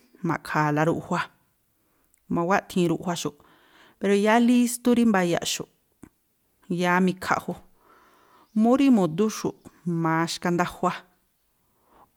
ma̱ꞌkha̱a̱la ruꞌjua. Ma̱wáꞌthi̱in ruꞌjuaxu̱ꞌ, pero yá lístú rí mbayaꞌxu̱ꞌ, yáá mikhaꞌju. Mú rí mu̱dúxu̱ꞌ jma̱a xkandajua,